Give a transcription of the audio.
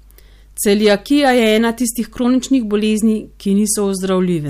Celiakija je ena tistih kroničnih boleznih, ki niso ozdravljive.